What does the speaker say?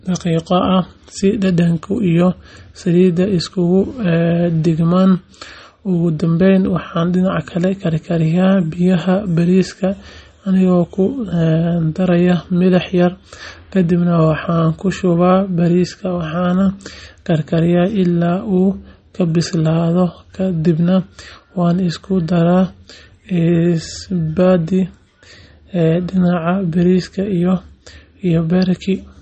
daqiiqado ah si dhadhanka iyo saliidda isugu dhigmaan ugu dambeyn waxaan dhinac kale karkariyaa biyaha bariiska anigoo ku daraya milix yar kadibna waxaan ku shubaa bariiska waxaana karkariyaa ilaa uu ka bislaado ka dibna waan isku daraa labadii dhinac bariiskii iyo beerkii.